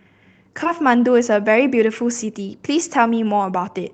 Kathmandu is a very beautiful city please tell me more about it